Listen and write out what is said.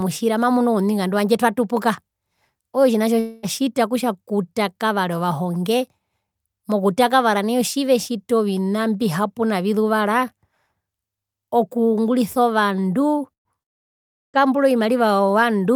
komutjira manu ouningandu handje twatupuka okutja otjina tjo tjatjita kutja kutakavare ovahonge tjivatakavara nai otjivetjita ovina mbihapu nu avizuvara, okungurisa ovandu okukambura ovimariva vyo vandu